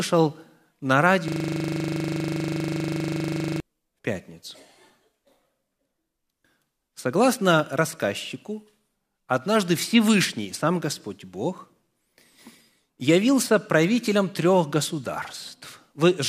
услышал на радио в пятницу. Согласно рассказчику, однажды Всевышний, сам Господь Бог, явился правителем трех государств. Вы